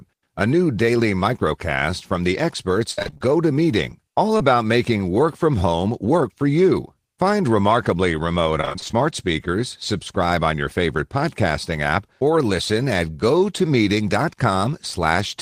a new daily microcast from the experts at GoToMeeting, all about making work from home work for you. Find Remarkably Remote on smart speakers, subscribe on your favorite podcasting app, or listen at gotomeeting.com slash